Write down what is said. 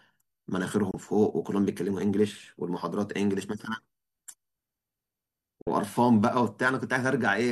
مناخيرهم فوق وكلهم بيتكلموا انجليش والمحاضرات انجليش مثلا وقرفان بقى وبتاع انا كنت عايز ارجع ايه